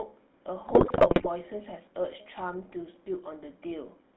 A host of voices have urged Trump to build on the deal